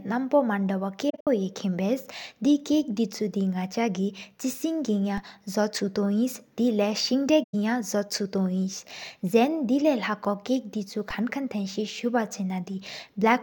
མནདོ་བོ་ཀཔོ་ཡེ་ཀེན་བཡ། དེ་ཀེཀ་དྲི་ཆུ་དི་ནགཆ་གི་ཆེསིང་གི་ཡ། ཟོཆུཏོ་ཨིན་དེ་ལེ་སིནད་གི་ཡ་ཟོཆུ་ཏོ་ཨིན། ཟན་དེ་ལེ་ལགོ་ཀེཀ་དྲི་ཆུ་ཀན་ཀན་ཐེནདོ། སུ་བ་ཆེ་ན་དི་བལཀ་ཕོ་རེསཏ་པི་་ལབཀུན་ཐེནདོ་ཨིན།